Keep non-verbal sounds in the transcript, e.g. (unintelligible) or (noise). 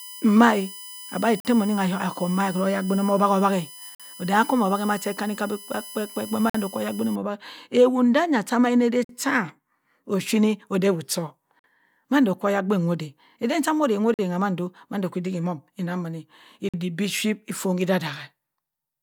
Mma-a abi ayi ta moni ayok akka omma gari oyabinn omo owagi-owagi-a aden cha omo wagi mache i kani ka bẹ (unintelligible) mando ka oyabinn ommo wagi ewo da damma onno da cham ochinni oda awo cho manda ka oyabink nwa oda aden cha moo orranng mando odik e-mom odik biphyit otoni ka odaak-odaaki,